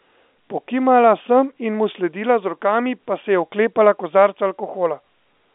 Pokimala sem in mu sledila, z rokami pa se oklepala kozarca alkohola.